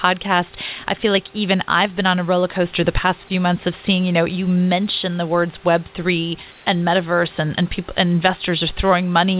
podcast i feel like even i've been on a roller coaster the past few months of seeing you know you mention the words web3 and metaverse and and people and investors are throwing money